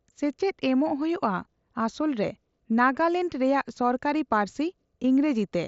ᱥᱮᱪᱮᱫ ᱮᱢᱚᱜ ᱦᱳᱭᱳᱜᱼᱟ ᱟᱥᱚᱞᱨᱮ ᱱᱟᱜᱟᱞᱮᱱᱰ ᱨᱮᱭᱟᱜ ᱥᱚᱨᱠᱟᱨᱤ ᱯᱟᱹᱨᱥᱤ ᱤᱝᱨᱮᱡᱤᱛᱮ ᱾